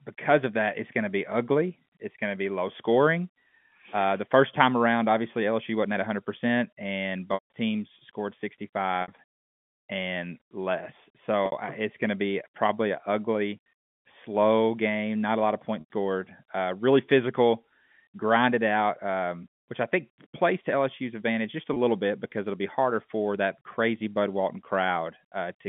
because of that, it's going to be ugly. It's going to be low scoring. Uh, the first time around, obviously LSU wasn't at 100, percent and both teams scored 65 and less. So uh, it's going to be probably an ugly, slow game. Not a lot of points scored. Uh, really physical, grinded out. Um, which I think plays to LSU's advantage just a little bit because it'll be harder for that crazy Bud Walton crowd uh, to